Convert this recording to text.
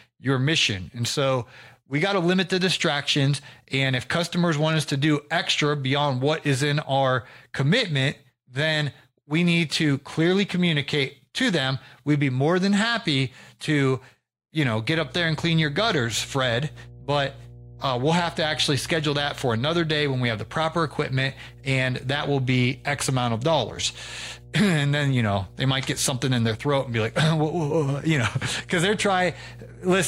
your mission. And so we got to limit the distractions. And if customers want us to do extra beyond what is in our commitment, then we need to clearly communicate to them. We'd be more than happy to, you know, get up there and clean your gutters, Fred. But uh, we'll have to actually schedule that for another day when we have the proper equipment, and that will be X amount of dollars. and then, you know, they might get something in their throat and be like, whoa, whoa, whoa, you know, because they're trying.